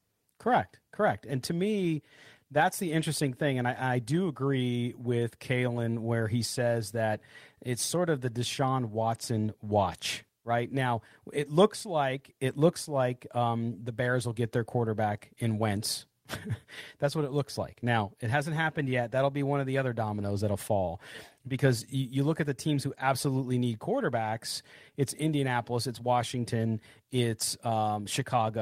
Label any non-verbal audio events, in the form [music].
Correct, correct. And to me, that's the interesting thing. And I, I do agree with Kaelen where he says that it's sort of the Deshaun Watson watch right now it looks like it looks like um, the bears will get their quarterback in wentz [laughs] that's what it looks like now it hasn't happened yet that'll be one of the other dominoes that'll fall because you, you look at the teams who absolutely need quarterbacks it's indianapolis it's washington it's um, chicago